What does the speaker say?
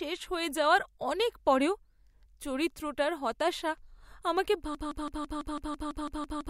শেষ হয়ে যাওয়ার অনেক পরেও চরিত্রটার হতাশা আমাকে